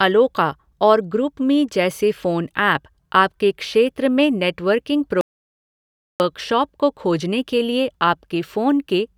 अलोका और ग्रूपमी जैसे phone app आपके क्षेत्र में नेटवर्किंग वर्कशॉप को खोजने के लिए आपके फ़ोन के